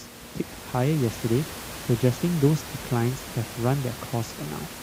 ticked higher yesterday suggesting those declines have run their course for now